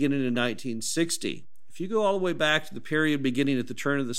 beginning in 1960. If you go all the way back to the period beginning at the turn of the